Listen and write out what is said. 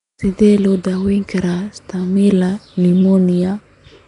Sidee loo daweyn karaa catamenial limoniyaa?